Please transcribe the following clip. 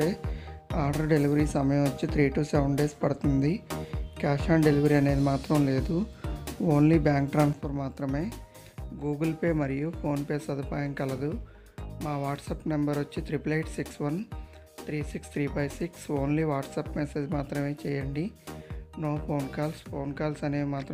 order delivery సమయం వచ్చి three to seven days పడుతుంది క్యాష్ ఆన్ డెలివరీ అనేది మాత్రం లేదు ఓన్లీ బ్యాంక్ ట్రాన్స్ఫర్ మాత్రమే గూగుల్ పే మరియు ఫోన్పే సదుపాయం కలదు మా వాట్సాప్ నెంబర్ వచ్చి triple eight six one three six three five six only WhatsApp message మాత్రమే చేయండి no phone calls phone calls అనేవి మాత్రం